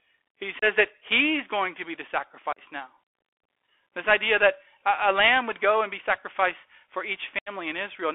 He says that he's going to be the sacrifice now. This idea that a, lamb would go and be sacrificed for each family in Israel.